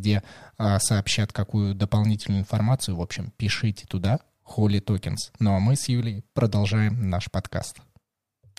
везде а, сообщат какую дополнительную информацию, в общем, пишите туда Holy Tokens. Ну а мы с Юлей продолжаем наш подкаст.